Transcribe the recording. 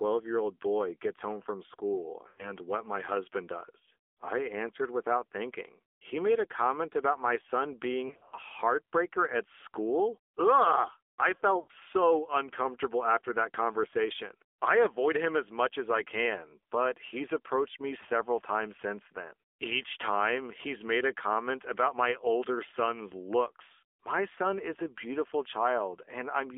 12 year old boy, gets home from school what my husband does. I answered without thinking. He made a comment about my son being a heartbreaker at school? Ugh! I felt so uncomfortable after that conversation. I avoid him as much as I can, but he's approached me several times since then. Each time, he's made a comment about my older son's looks. My son is a beautiful child, and I'm